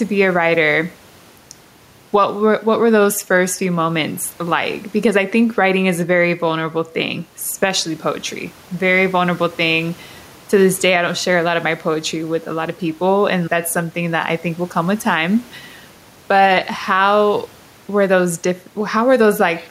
to be a writer what were what were those first few moments like because i think writing is a very vulnerable thing especially poetry very vulnerable thing to this day i don't share a lot of my poetry with a lot of people and that's something that i think will come with time but how were those diff- how were those like